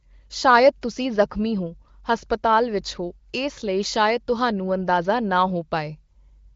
ਸ਼ਾਇਦ ਤੁਸੀਂ ਜਖ਼ਮੀ ਹੋ, ਹਸਪਤਾਲ ਵਿੱਚ ਹੋ, ਇਸ ਲਈ ਸ਼ਾਇਦ ਤੁਹਾਨੂੰ ਅੰਦਾਜ਼ਾ ਨਾ ਹੋ ਪਾਏ।